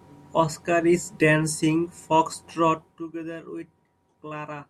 Oscar is dancing foxtrot together with Clara.